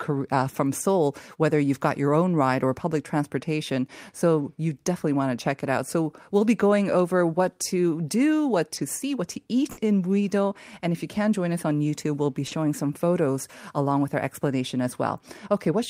uh, from Seoul, whether you've got your own ride or public transportation. So you definitely want to check it out. So we'll be going over what to do, what to see, what to eat in Muido, and if you can join us on YouTube, we'll be showing some photos along with our explanation as well. Okay, what